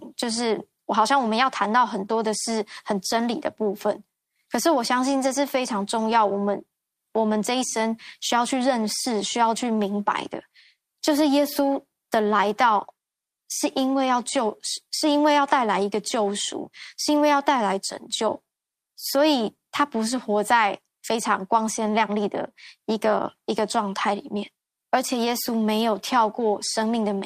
就是我好像我们要谈到很多的是很真理的部分，可是我相信这是非常重要，我们我们这一生需要去认识，需要去明白的，就是耶稣的来到是因为要救，是是因为要带来一个救赎，是因为要带来拯救。所以他不是活在非常光鲜亮丽的一个一个状态里面，而且耶稣没有跳过生命的每